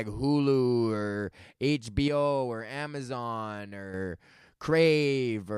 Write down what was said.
Hulu or HBO or Amazon or Crave